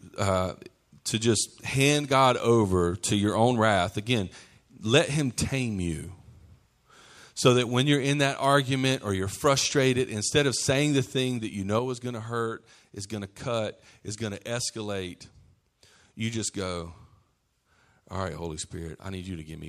uh, to just hand God over to your own wrath. Again, let Him tame you. So that when you're in that argument or you're frustrated, instead of saying the thing that you know is going to hurt, is going to cut, is going to escalate, you just go, All right, Holy Spirit, I need you to give me